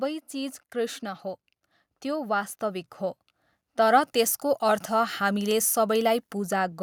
चिज कृष्ण हो, त्यो वास्तविक हो, तर त्यसको अर्थ हामीले सबैलाई पूजा